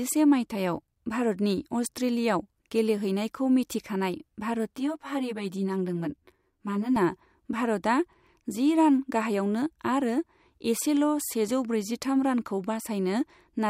माइथायाव भारतनि अस्ट्रेलियाव गेलेहैनायखौ मिथिखानाय भारतिय फारि बायदि नांदोंमोन, मानोना भारतआ जि रान गाहायावमोन आरो इसेल' सेजौ ब्रैजिथाम रानखौ बासायनो